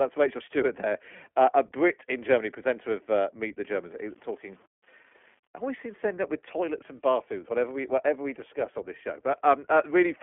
that's Rachel Stewart there, uh, a Brit in Germany, presenter of uh, Meet the Germans, uh, talking. I always seem to end up with toilets and bathrooms, whatever we whatever we discuss on this show. But um, uh, really